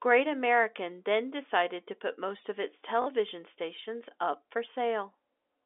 Great American then decided to put most of its television stations up for sale.